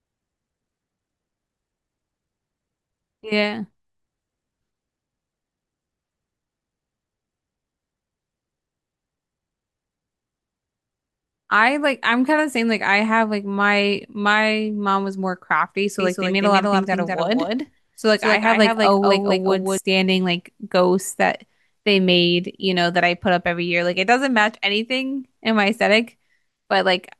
Yeah. I like I'm kind of the same like I have like my my mom was more crafty so like they made a lot of things out of wood. So like I have like oh like a wood standing like ghost that they made, you know, that I put up every year. Like it doesn't match anything in my aesthetic, but like